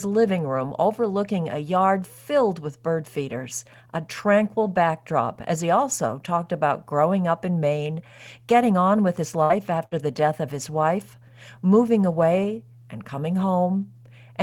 living room overlooking a yard filled with bird feeders, a tranquil backdrop, as he also talked about growing up in Maine, getting on with his life after the death of his wife, moving away and coming home,